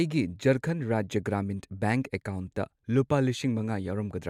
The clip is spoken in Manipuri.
ꯑꯩꯒꯤ ꯖꯔꯈꯟ ꯔꯥꯖ꯭ꯌ ꯒ꯭ꯔꯥꯃꯤꯟ ꯕꯦꯡꯛ ꯑꯀꯥꯎꯟꯠꯇ ꯂꯨꯄꯥ ꯂꯤꯁꯤꯡ ꯃꯉꯥ ꯌꯥꯎꯔꯝꯒꯗ꯭ꯔ?